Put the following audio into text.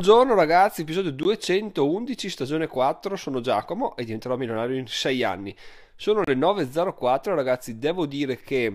ragazzi, episodio 211, stagione 4, sono Giacomo e diventerò milionario in 6 anni. Sono le 9.04 ragazzi, devo dire che